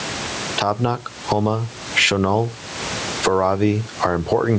Tabnak, Homa, Shanol, Varavi are important